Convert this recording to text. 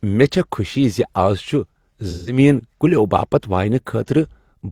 مےٚ چھےٚ خوشی زِ از چُھ زمین كُلیو باپت واینہٕ خٲطرٕ